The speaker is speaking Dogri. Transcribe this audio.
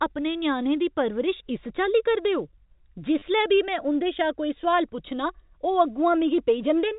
अपने ञ्याणें दी परवरश इस चाल्ली करदे ओ? जिसलै बी में उं'दे शा कोई सुआल पुच्छनां, ओह् अग्गुआं मिगी पेई जंदे न।